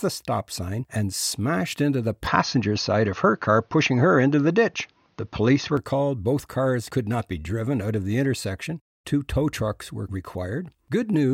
the stop sign and smashed into the passenger side of her car, pushing her into the ditch. The police were called. Both cars could not be driven out of the intersection. Two tow trucks were required. Good news